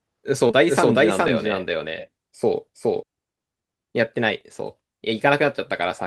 そう、大惨事なんだよね。そう。やってない。そう。いや、行かなくなっちゃったから、サ